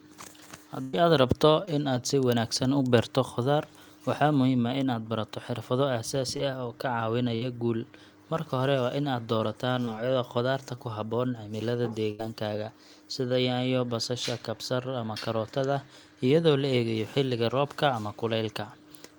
Haddii aad rabto in aad si wanaagsan u beerto khudaar, waxaa muhiim ah in aad barato xirfado aasaasi ah oo kaa caawinaya guul. Marka hore, waa in aad doorataa noocyada khudaarta ku habboon cimilada deegaankaaga, sida yaanyo, basasha, kabsar ama karootada, iyadoo la eegayo xilliga roobka ama kulaylka.